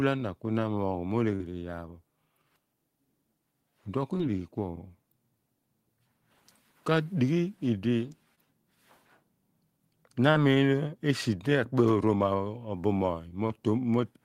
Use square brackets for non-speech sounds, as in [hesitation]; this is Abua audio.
ana kuanghoom ohe ghiri iyaar pho iduon kidighi ku [hesitation] kadighi oye di naa min esi diekpe oro ma obumony mo